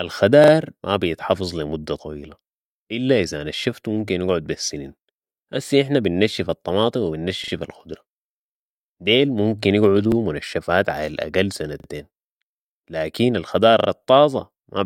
الخدار ما بيتحفظ لي مده طويله ، الا إذا نشفته ممكن يقعد بالسنين هسي نحن بنشف الطماطم و بنشف الخدره ، ديل ممكن يقعدو منشفات على الأقل سنتين لكين الخدار الطازه ما